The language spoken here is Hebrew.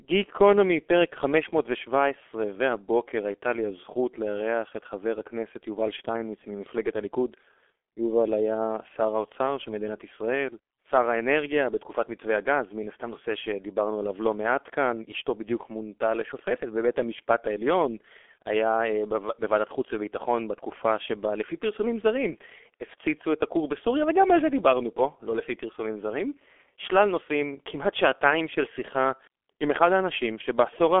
גיקונומי, פרק 517, והבוקר הייתה לי הזכות לארח את חבר הכנסת יובל שטייניץ ממפלגת הליכוד. יובל היה שר האוצר של מדינת ישראל, שר האנרגיה בתקופת מתווה הגז, מן הסתם נושא שדיברנו עליו לא מעט כאן, אשתו בדיוק מונתה לשופטת בבית המשפט העליון, היה אה, בו, בוועדת חוץ וביטחון בתקופה שבה, לפי פרסומים זרים, הפציצו את הכור בסוריה, וגם על זה דיברנו פה, לא לפי פרסומים זרים. שלל נושאים, כמעט שעתיים של שיחה עם אחד האנשים שבעשור